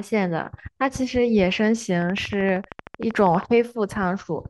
现的。它其实野生型是一种黑腹仓鼠，